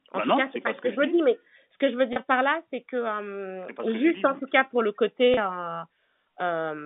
En bah tout cas, c'est n'est ce que, je veux dire, mais ce que je veux dire par là, c'est que, juste en tout cas pour le côté,